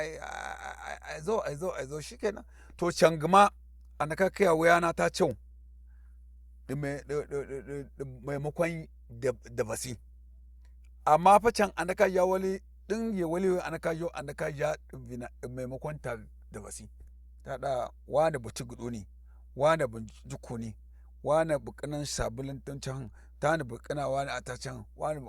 ai ʒau to shekenan to can gma a ndaka khiya wuyana ta cau ɗi me ɗi ɗi ɗi memakwan davasi, amma pa can a ndaka ʒha wali ɗin ʒhewali wi a ndaka ʒhau a ndaka ʒha ɗi maimakon ta davasi ta ɗa wane bu tigyiɗuni wane bu njukuni wane bu ƙhinna sabulin mun cahyun wane bu ƙhina wana'a ta cahyun